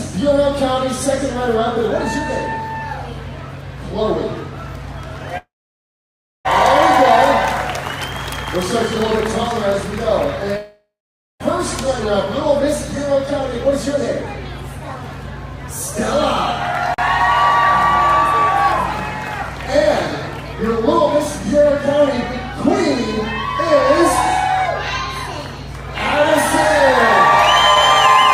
Bureau County, second runner up. What is your name? Chloe. There we go. We're searching a little as we go. And first runner up, Little Miss Bureau County. What is your name? Stella. Stella. And your Little Miss Bureau County queen is Addison.